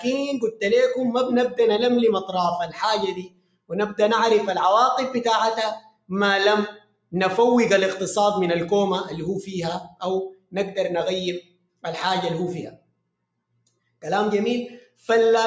لكن قلت لكم ما بنبدا نلملم اطراف الحاجه دي ونبدا نعرف العواقب بتاعتها ما لم نفوق الاقتصاد من الكوما اللي هو فيها او نقدر نغيم الحاجه اللي هو فيها كلام جميل